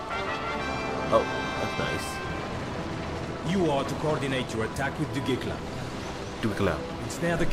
Oh, that's nice. You are to coordinate your attack with du Guesclin. Dugikla. near the